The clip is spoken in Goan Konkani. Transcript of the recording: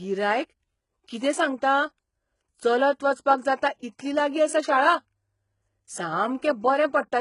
गिरायक, कितें सांगता? चलत वचपाक जाता इतली लागीं आसा शाळा? सामकें बरें पडटलें